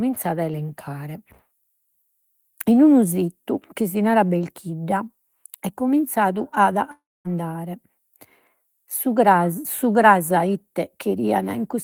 cominzadu a elencare, in unu situ chi si narat Belchidda e cominzadu at a domandare su cras ite cherian in